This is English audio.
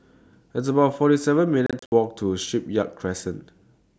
It's about forty seven minutes' Walk to Shipyard Crescent